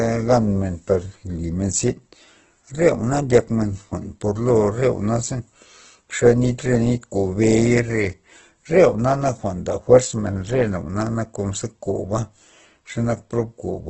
gan men par limen zyn re jwa'na ndyak men por lo re jwa'na za xe nit- nit kob rebe jwa'na nak fuerz men ze koba xe nak prob koba